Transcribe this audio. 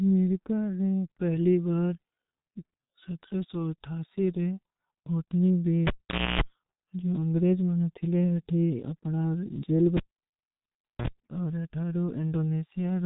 ମେରେ କାରେଂ ପହଲୀ ବାର ସତ୍ରେ ସୋ ଅଥାସୀ ରେଂ, ଭୋଟନୀ ବୀ ଜୋ ଅଂଗ୍ରେଜ ମନ ଥୀଲେ ହୈ ଥୀ, ଅପନା ଜେଲ ଔର ଏଠାରୋ ଏଂଡୋନେଶିଯା